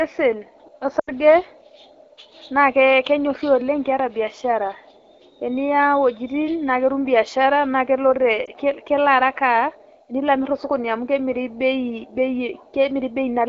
osesen osarge, na kenyorri oleng keeta biashara. Eniya iwuejiting',na ketum biashara na kelo te kelo araka nilo amir tosokoni amu kemiri bei bei kemiri bei